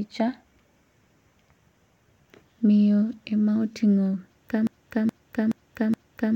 picha, miyo ema oting'o camera